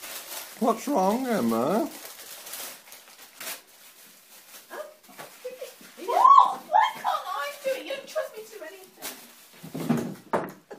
What's wrong, Emma?